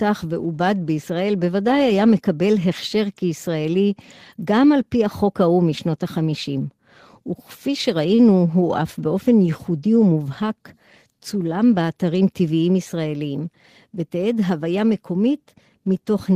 ועובד בישראל בוודאי היה מקבל הכשר כישראלי גם על פי החוק ההוא משנות החמישים. וכפי שראינו, הוא אף באופן ייחודי ומובהק צולם באתרים טבעיים ישראליים, ותיעד הוויה מקומית מתוך